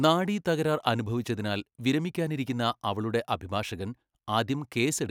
നാഡീ തകരാർ അനുഭവിച്ചതിനാൽ വിരമിക്കാനിരുന്ന അവളുടെ അഭിഭാഷകൻ ആദ്യം കേസ്